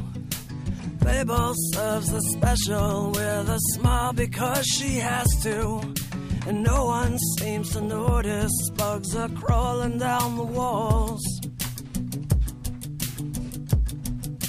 Babel serves the special with a smile because she has to. And no one seems to notice bugs are crawling down the walls.